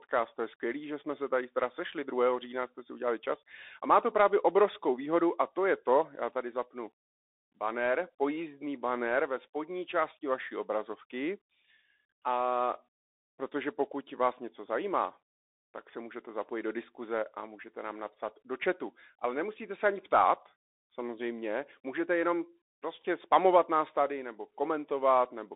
podcast, to je skvělý, že jsme se tady teda sešli 2. října, jste si udělali čas. A má to právě obrovskou výhodu a to je to, já tady zapnu banner, pojízdný banner ve spodní části vaší obrazovky a protože pokud vás něco zajímá, tak se můžete zapojit do diskuze a můžete nám napsat do chatu. Ale nemusíte se ani ptát, samozřejmě, můžete jenom prostě spamovat nás tady, nebo komentovat, nebo